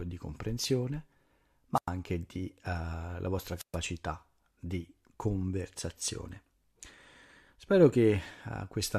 e di comprensione, ma anche di, eh, la vostra capacità di conversazione. Spero che eh, questa